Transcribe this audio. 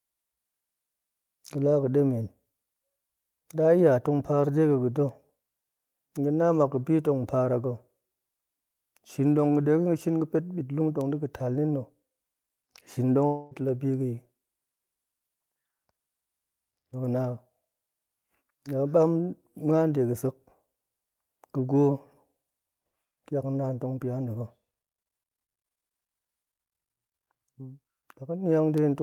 ga̱la ga̱demen daya tong par de ga̱da̱ tong ga̱na mak ga̱bi tong paar a ga̱ shin dong ga̱ shin ga̱ ga̱pet bitlung tong dega̱ tal ni na̱ shin dong deto la bi ga̱i to ga̱na la ga̱ muan de ga̱sek ga̱ gwo tiak naan tong pia dega̱ la ga̱ niang de